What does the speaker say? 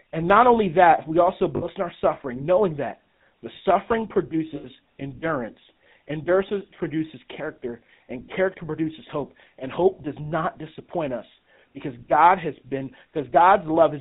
And not only that, we also boast in our suffering, knowing that the suffering produces endurance. Endurance produces character, and character produces hope. And hope does not disappoint us because God has been, because God's love has